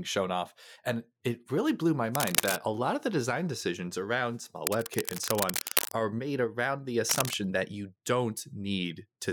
shown off. And it really blew my mind that a lot of the design decisions around small WebKit and so on are made around the assumption that you don't need to